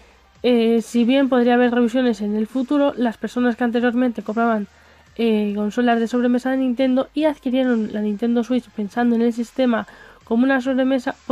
Eh, si bien podría haber revisiones en el futuro, las personas que anteriormente compraban eh, consolas de sobremesa de Nintendo y adquirieron la Nintendo Switch pensando en el sistema como una sobremesa